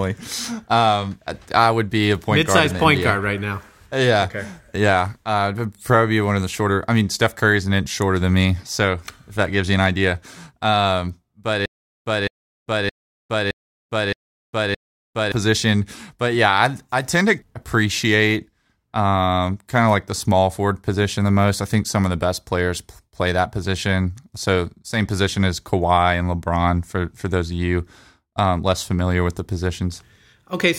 Um, I, I would be a point mid-sized guard point NBA. guard right now. Yeah. Okay. Yeah. Uh, would probably be one of the shorter. I mean, Steph Curry's an inch shorter than me, so if that gives you an idea. Um, but in, position. But yeah, I I tend to appreciate um, kind of like the small forward position the most. I think some of the best players play that position. So same position as Kawhi and LeBron for for those of you um, less familiar with the positions. Okay,